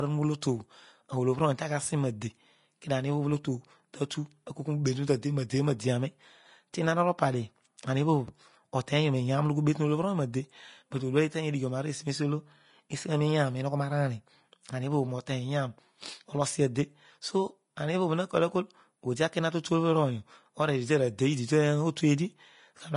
aruro olo tuobho olobhul ony taki asi roade kanie bhob oho otuobho tatu akoor roerehu tade obho pade obho adearoi ti non aru parhi adie bhabh otenyio miyan oyhi obeton olobii ony roade, but odual iehy odighio roaar isimesiolo iseghe roiyaro moyho raani olo siade so amebhobh, makool rekool odi akiha totu olobhil ony obho odi ona de idi totueedi odi